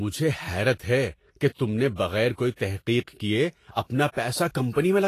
مجھے حیرت ہے کہ تم نے بغیر کوئی تحقیق کیے اپنا پیسہ کمپنی میں